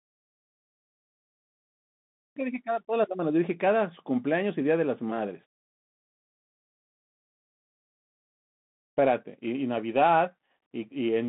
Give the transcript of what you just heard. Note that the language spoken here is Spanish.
nunca dije cada, todas las semanas, yo dije cada su cumpleaños y Día de las Madres. espérate, y, y Navidad, y, y en